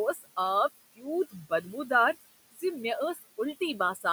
اوس آب تیوٗت بدبو دار ز مےٚ ٲس الٹی باسان۔